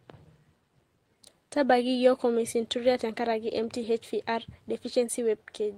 Tabaiki yiok''Homocystinuria tenkaraki MTHFR deficiency''webpage.